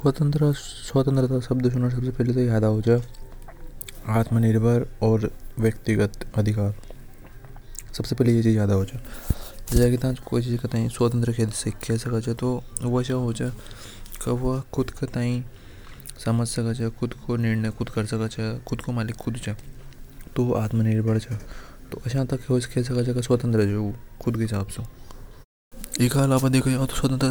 स्वतंत्रता शब्द सुनकर सबसे पहली तो या याद आवे की स्वतंत्र आत्मनिर्भर व्यक्तिगत अधिकार सबसे पहली या चीज याद आवे च जैसे कि था स्वतंत्र ये समझ सके से खुद का मालिक खुद च खुद को समझ सके च तो वो आत्मनिर्भर हे तो उसे समझ सके च एके अलावा। सोचे तो